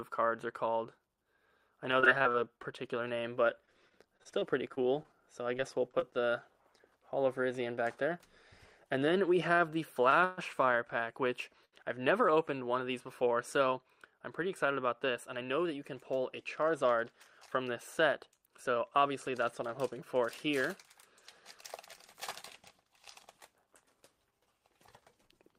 of cards are called. I know they have a particular name, but still pretty cool. So I guess we'll put the Hall of Rizian back there. And then we have the Flash Fire Pack, which I've never opened one of these before, so I'm pretty excited about this. And I know that you can pull a Charizard from this set, so obviously that's what I'm hoping for here.